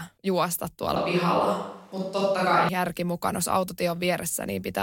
juosta tuolla pihalla. Mutta totta kai järki mukana, jos on vieressä, niin pitää